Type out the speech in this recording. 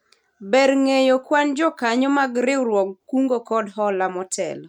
Ber ng'eyo kwan jokanyo mag riwruog kungo koda hola motelo